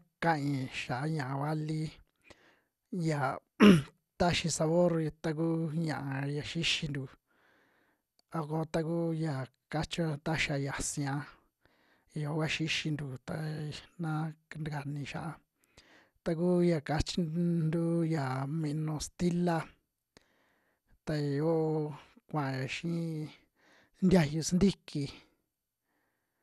kai xaa ña'a vali ya taxii saborr taku ña'a ya xixintu, a ko taku ya kachio taxia yasia ya yoo kua xixintu tax na takani xia'a taku ya kachintu yaa minu stila, ta ya yoo kuya xii ntiayu sintiki